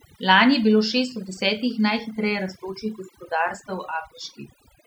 Lani je bilo šest od desetih najhitreje rastočih gospodarstev afriških.